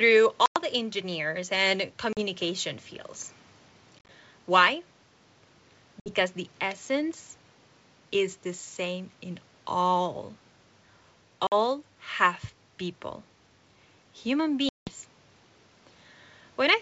through all the engineers and communication fields. Why? Because the essence is the same in all. All have people, human beings. When I